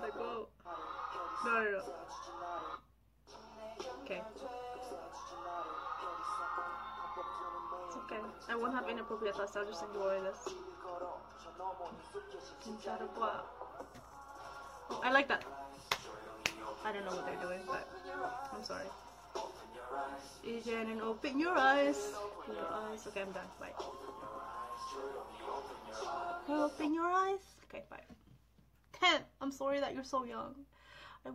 the go. No, no, no. Okay. It's okay. I won't have inappropriate thoughts. I'll just enjoy this. Oh, I like that. I don't know what they're doing, but I'm sorry. Asian and open your eyes. Open your eyes. Okay, I'm done. Bye. Open your eyes. Okay, bye. Ken, I'm sorry that you're so young. I